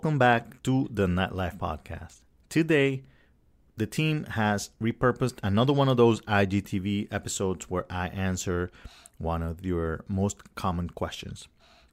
back to the NetLife podcast. Today, the team has repurposed another one of those IGTV episodes where I answer one of your most common questions.